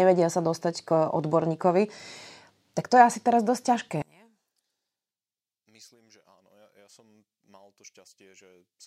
nevedia sa dostať k odborníkovi. Tak to je asi teraz dosť ťažké, nie? Myslím, že áno. Ja, ja som mal to šťastie, že sa